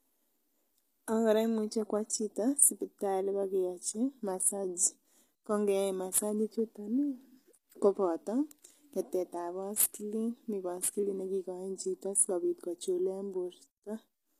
imuche keyai kua chito sipitali kibokeachi massage ko ngeyoe massage koboto ketetab baskilit.